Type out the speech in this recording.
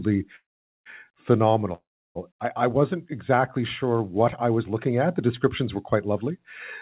phenomenal. I, I wasn't exactly sure what I was looking at. The descriptions were quite lovely,